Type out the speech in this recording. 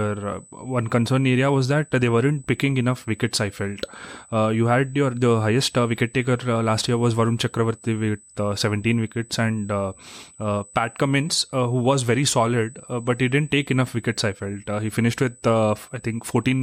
year, uh, one concern area was that they weren't picking enough wickets. I felt uh, you had your the highest uh, wicket taker last year was Varun Chakravarti with 17 wickets, and Pat Cummins, who was very solid, but he didn't take enough wickets. I felt he finished with I think 14